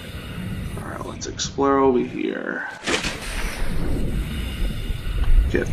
Alright, let's explore over here. Get